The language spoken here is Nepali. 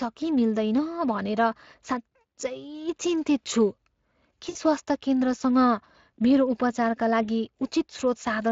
कि मिल्दैन भनेर साँच्चै चिन्तित छु। के स्वास्थ्य केन्द्रसँग मेरो उपचारका लागि उचित स्रोत साधन